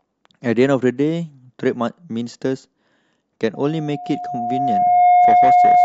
at the end of the day trade ministers can only make it convenient for horses